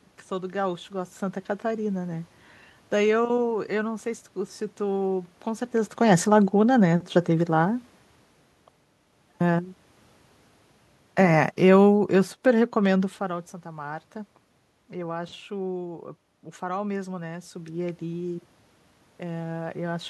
que sou do Gaúcho, gosto de Santa Catarina, né? Daí eu, eu não sei se tu, se tu, com certeza tu conhece Laguna, né? Tu já esteve lá? Eh, É, eu, eu super recomendo o Farol de Santa Marta. Eu acho o farol mesmo, né? Subir ali, eh, eu acho